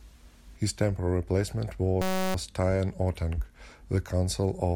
His temporary replacement was Tion Otang, the Council of